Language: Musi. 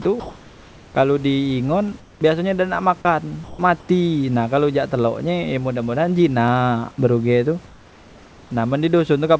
tu kalu di ngengon biasonyo dio nak makan mati na kalo jak telok nye mudah- mudahan jinak bruge tu, nah men di duson tu